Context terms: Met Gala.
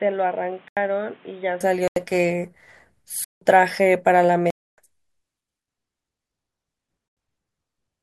se lo arrancaron y ya salió de que su traje para la Met